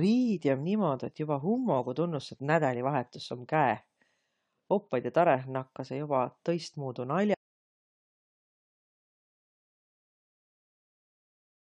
riidi om niimuudu, et joba hummogu tunnus, et nädälivahetus om käeh. Oppajidõ tarõh nakkasõq joba tõistmuudu nal'aq